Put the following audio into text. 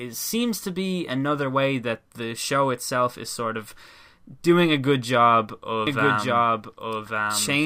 it seems to be another way that the show itself is sort of doing a good job of um, changing